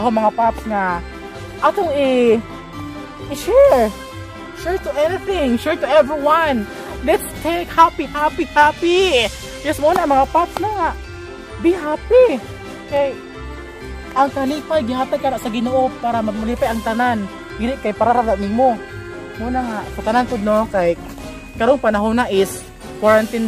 mga paps nga atong i, i share share to anything share to everyone let's take happy happy happy yes mo na mga paps na be happy Kay ang talipay gihatag kana sa Ginoo para mamulipay ang tanan. Dili kay para ra nimo. Muna nga sa tanan pud no kay karong panahon na is quarantine